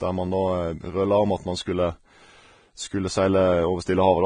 Der man da rølla om at man skulle skulle seile over Stillehavet, da.